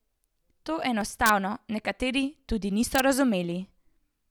To enostavno nekateri tudi niso razumeli.